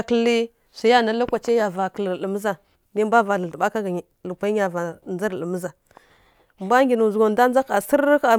kǝlǝ rǝ, swai ya nanǝ lokacai ya va kǝlǝ rǝ lǝ miza nai mbwa va dlǝdlǝɓa ká ghǝnyi nǝ pwai nya vandza rǝ lǝ miza. Mbwa nggyi nǝ zugha ndwa ndza ƙha sǝrǝrǝ ƙha